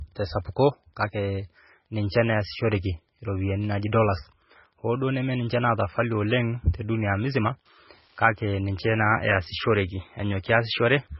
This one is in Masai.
tesapuko ninche naa easishoreki dollars hoo duo nimeniche naata value oleng te dunia mzima kake ninche naa easishoreki